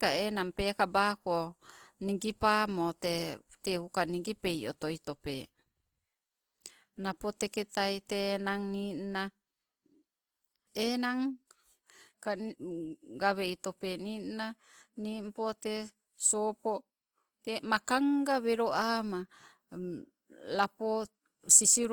enang peekabako nigipama te teuka nigipeiotope, napo teketai te ninna enang, gaweitope ninang, nimpo oi te sopo makan, nga welo ama, lepo sisilu